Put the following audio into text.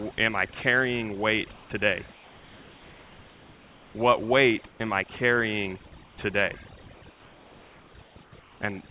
Am I carrying weight today? What weight am I carrying today? And,